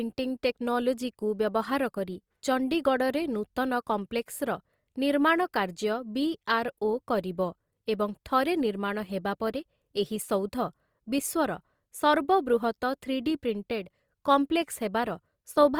Printing ଟେକ୍ନୋଲୋଜିକୁ ବ୍ୟବହାର କରି ଚଣ୍ଡିଗଡ଼ରେ ନୂତନ କମ୍ପେ୍ଲକ୍ସର ନିର୍ମାଣ କାର୍ଯ୍ୟ ବି.ଆର୍.ଓ. କରିବ ଏବଂ ଥରେ ନିର୍ମାଣ ହେବା ପରେ ଏହି ସୌଧ ବିଶ୍ୱର ସର୍ବବୃହତ ଥ୍ରୀ ଡି ପ୍ରିଣ୍ଟେଡ୍ କମ୍ପ୍ଲେକ୍ସ ହେବାର